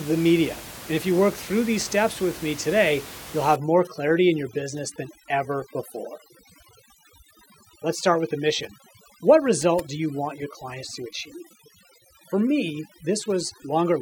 the media. And if you work through these steps with me today, you'll have more clarity in your business than ever before. Let's start with the mission. What result do you want your clients to achieve? For me, this was longer